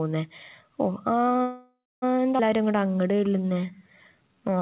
പോകുന്നത് ഓ എന്താണ് എല്ലാവരും കൂടെ അങ്ങോട്ട് ചെല്ലുന്നത്